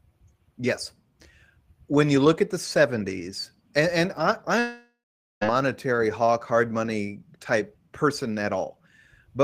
Yes. When you look at the 70s, and, and I, I, monetary hawk, hard money type person at all. But